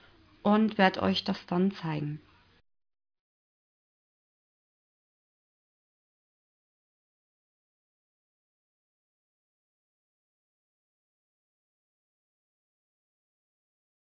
und werde euch das dann zeigen.